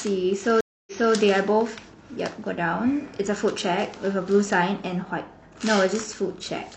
see so they are both yup go down it's a food check with a blue sign and white no it's just food check